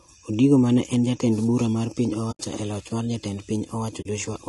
Ondigo mane en jatend bura mar pinyno e loch mar Jatend piny owacho Joshua